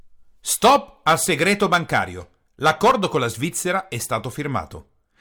Stop al segreto bancario. L'accordo con la Svizzera è stato firmato.